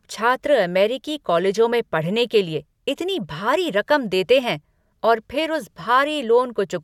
छात्र अमेरिकी कॉलेजों में पढ़ने के लिए इतनी भारी रकम देते हैं और फिर उस भारी लोन को